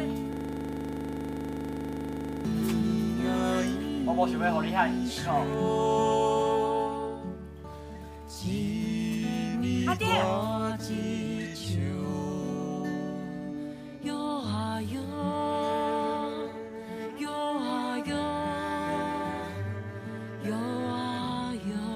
我想要给妳海认真阿爹。